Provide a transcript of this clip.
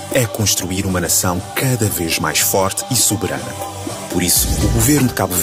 é construir uma nação cada vez mais forte e soberana. Por isso, o governo de Cabo